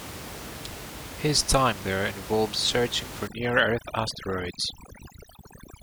His time there involved searching for Near Earth Asteroids.